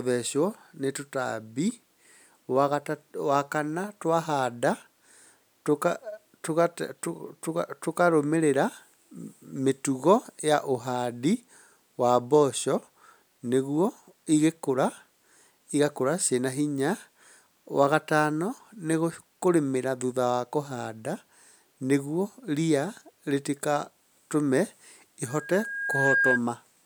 gũthecwo nĩ tũtambi. Wa kana, twahanda tũkarũmĩrĩra mĩtugo ya ũhandi wa mboco, nĩguo igĩkũra irĩ na hinya. Wa gatano, nĩ kũrĩmĩra thutha wa kũhanda, nĩguo ria rĩtigatũme ihote kũhotoma.